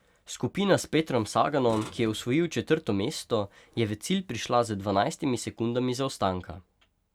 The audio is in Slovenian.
Skupina s Petrom Saganom, ki je osvojil četrto mesto, je v cilj prišla z dvanajstimi sekundami zaostanka.